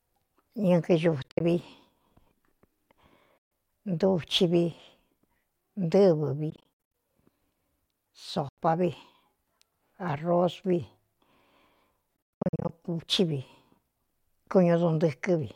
ñɨkɨ xute vi nduchi vi ntɨ́vɨ vi sopá vi ārosvi kñ kuñu duuntɨkɨ́ vi